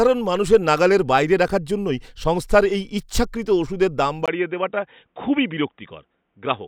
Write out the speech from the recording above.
মানুষের নাগালের বাইরে রাখার জন্যই সংস্থার এই ইচ্ছাকৃত ওষুধের দাম বাড়িয়ে দেওয়াটা খুবই বিরক্তিকর। গ্রাহক